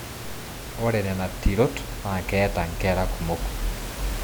Ore nena tirot naa keeta nkera kumok.